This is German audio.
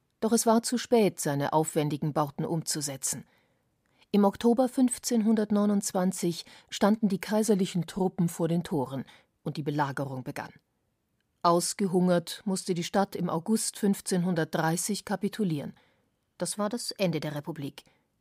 Doch es war zu spät, seine aufwendigen Bauten umzusetzen. Im Oktober 1529 standen die kaiserlichen Truppen vor den Toren und die Belagerung begann. Ausgehungert musste die Stadt im August 1530 kapitulieren. Das war das Ende der Republik.